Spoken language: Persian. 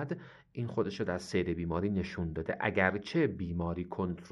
این خودش را در سیر بیماری نشون داده اگرچه بیماری کنترل